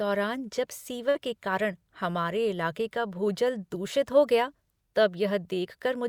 दौरान जब सीवर के कारण हमारे इलाके का भूजल दूषित हो गया तब यह देख कर